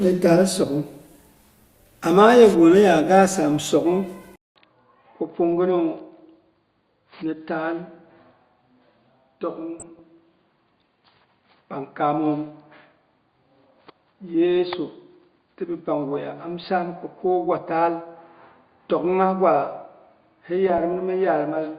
ni taal so'gh, ama yegunaya ga sam sogh ko pungɨnawu. Ni taal togh pang kaamom yesu. Tibi panguya amsam ko kogwa taal tokgh ngha gwa hi yaar min mi yaar mal